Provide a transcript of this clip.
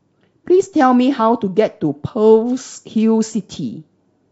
please tell me how to get to Pearl's Hill City